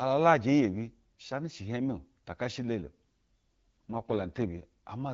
alajɛ eyebi shanɛ ihieme takashe elde o ima nkwulana tebiya ama